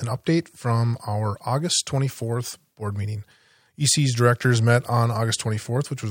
an update from our August 24th board meeting. EC's directors met on August 24th, which was